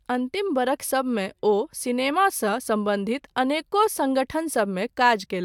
अन्तिम बरखसभमे ओ सिनेमासँ सम्बन्धित अनेको सङ्गठनसभमे काज